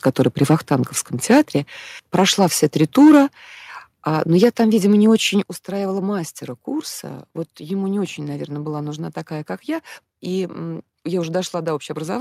который при Вахтанковском театре, прошла все три тура, а, но я там, видимо, не очень устраивала мастера курса. Вот ему не очень, наверное, была нужна такая, как я. И я уже дошла до общеобразовательных,